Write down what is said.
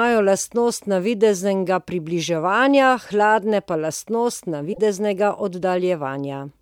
imajo lastnost navideznega približevanja, hladne pa lastnost navideznega oddaljevanja.